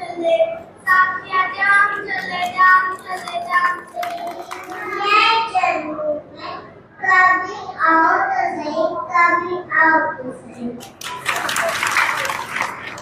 चले साथिया जाम चले जाम चले जाम चले मैं चलूं मैं कभी आओ तो सही कभी आओ तो सही